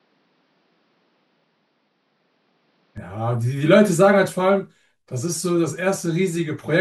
Ja, die, die Leute sagen halt vor allem, das ist so das erste riesige Projekt